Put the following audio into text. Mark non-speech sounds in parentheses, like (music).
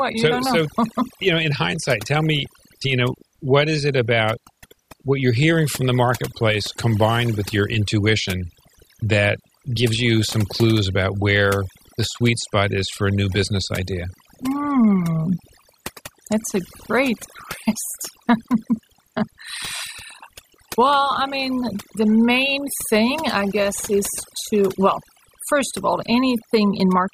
what you so, don't know. so, you know, in hindsight, tell me, Tina, what is it about what you're hearing from the marketplace combined with your intuition that gives you some clues about where the sweet spot is for a new business idea? Hmm. that's a great (laughs) question. Well, I mean, the main thing, I guess, is to, well, first of all, anything in